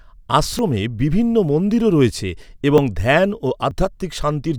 আশ্রমে বিভিন্ন মন্দিরও রয়েছে এবং ধ্যান ও আধ্যাত্মিক শান্তির